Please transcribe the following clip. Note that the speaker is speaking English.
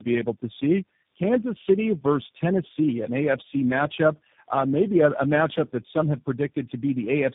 be able to see. Kansas City versus Tennessee, an AFC matchup, uh, maybe a, a, matchup that some have predicted to be the AFC